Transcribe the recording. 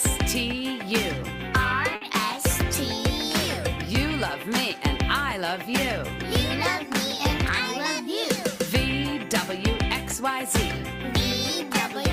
S T U. R S T U. You love me and I love you You love me XYZ. B W